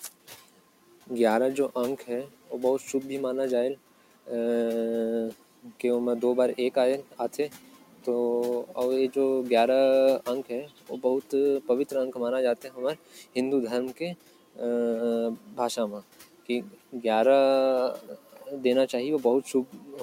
ग्यारह संख्या ला बहुते बढ़िया अउ। किस्मत के संख्या मानथे मोके। तो यही याद आथ ह अभी। ग्यारह से एक्को कहावतो हवे की